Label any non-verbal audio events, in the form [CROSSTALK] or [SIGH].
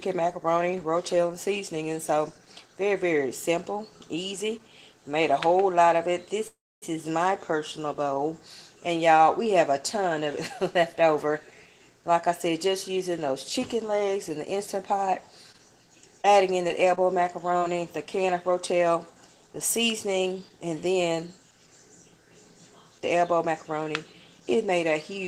macaroni, rotel, and seasoning. And so, very, very simple, easy. Made a whole lot of it. This is my personal bowl. And y'all, we have a ton of it [LAUGHS] left over. Like I said, just using those chicken legs in the Instant Pot. Adding in the elbow macaroni, the can of rotel, the seasoning, and then the elbow macaroni. It made a huge